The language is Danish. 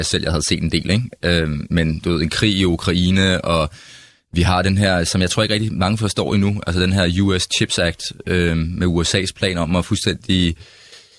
selv, jeg havde set en del, ikke? Øhm, men du ved, en krig i Ukraine, og vi har den her, som jeg tror ikke rigtig mange forstår endnu, altså den her US Chips Act øh, med USA's plan om at fuldstændig